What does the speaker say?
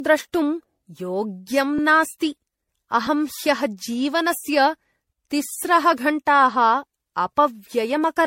द्रष्टुं योग्यम् नास्ति। अहं ह्यः जीवनस्य तिस्रः घण्टाः अपव्ययम् अकरवम्।